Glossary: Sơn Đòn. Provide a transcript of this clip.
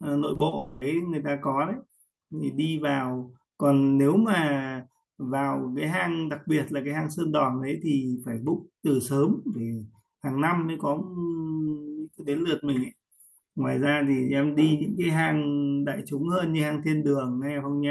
ờ, nội bộ đấy người ta có đấy. Thì đi vào, còn nếu mà vào cái hang đặc biệt là cái hang Sơn Đòn đấy thì phải book từ sớm vì hàng năm mới có ừ, đến lượt mình ấy. Ngoài ra thì em đi những cái hang đại chúng hơn như hang Thiên Đường hay Phong